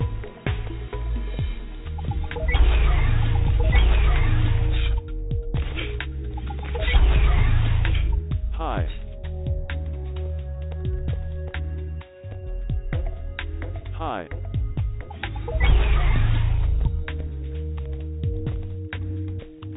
time.